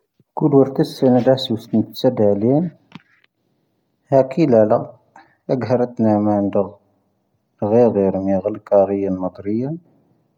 ⴽⵓⵍⵓ ⵡⴰ ⵜⵉⵙ ⵙⵉⵏⵏⴰ ⴷⴰⵙ ⵢⵓⵙⵎ ⵜⵉⵙ ⴰⴷⴰⵍ ⵢⵉⵏ. ⵀⴰⴽⵉ ⵍⴰⵍⴰ ⴰⴳⵀⴰⵔⴰⵜ ⵏⴰ ⵎⴰⴰⵏⴷⴰ. ⴳⵀⴰⵉⵔⴻ ⵎⵢⴰ ⴳⵀⴰⵍ ⴽⴰⵔⵉ ⵢⵉⵏ ⵎⴰⵜⵔⵉ ⵢⵉⵏ.